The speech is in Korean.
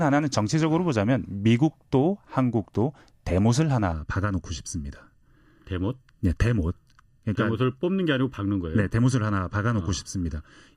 하나는 정치적으로 보자면 미국도 한국도 대못을 하나 박아놓고 싶습니다. 대못? 네, 대못. 그러니까 대못을 뽑는 게 아니고 박는 거예요. 네, 대못을 하나 박아놓고 아. 싶습니다.